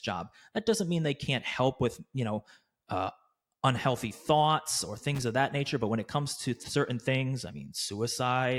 job. That doesn't mean they can't help with, you know, uh, unhealthy thoughts or things of that nature. But when it comes to certain things, I mean, suicide